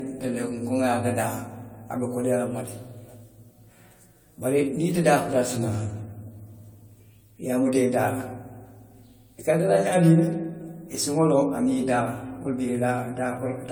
ntelu la i ko nŋa a dadaa. a be koleyaa la nma le. bari niŋ itelu ye afarasii naŋ. i ye a muta i daa la. i ka a dadaa ňaadii le?I siŋo loŋ aniŋ i daa, wo loŋ i daa kolomo, i